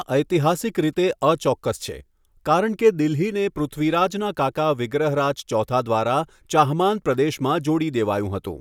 ઐતિહાસિક રીતે અચોક્કસ છે કારણ કે દિલ્હીને પૃથ્વીરાજના કાકા વિગ્રહરાજ ચોથા દ્વારા ચાહમાન પ્રદેશમાં જોડી દેવાયું હતું.